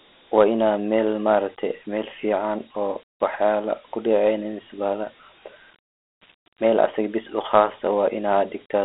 waa ina mel ma aragte mel fican oo waxyala kudacaynin mise bahala mel asaga bas u khas waa ina dhigta